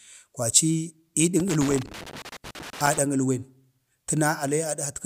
kwaci iidən əlwən adan əlwen, tana ale adhatkək